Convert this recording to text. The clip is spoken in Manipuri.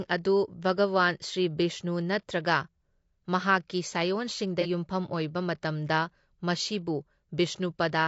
ꯑꯗꯨ ꯚꯒꯋꯥꯟ ꯁ꯭ꯔꯤ ꯕꯤꯁꯅꯨ ꯅꯠꯇ꯭ꯔꯒ ꯃꯍꯥꯛꯀꯤ ꯁꯥꯏꯑꯣꯟꯁꯤꯡꯗ ꯌꯨꯝꯐꯝ ꯑꯣꯏꯕ ꯃꯇꯝꯗ ꯃꯁꯤꯕꯨ ꯕꯤꯁꯅꯨꯄꯗ